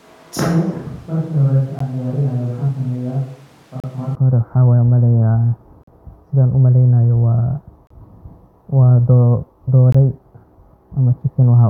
Tani marka horeeto aan diyarinaayo waxaan sameyaa ,horta marka horeto waxaan, sidaan u maleynaayo waa doreey ama chicken waxaad